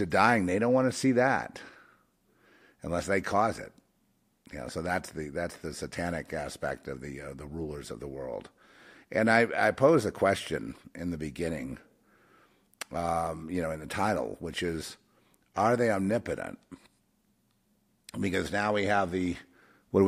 dying, they don't want to see that unless they cause it. You know, so that's the that's the satanic aspect of the uh, the rulers of the world. And I I pose a question in the beginning, um, you know, in the title, which is, are they omnipotent? Because now we have the what do